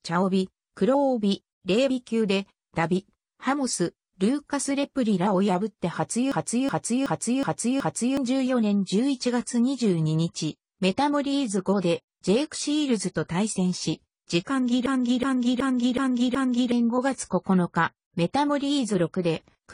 茶帯、黒帯、霊美級で旅、ハモス、ルーカス・レプリラを破って初優2014年11月22日、メタモリーズ5でジェイク・シールズと対戦し、時間切年5月9日、メタモリーズ6でク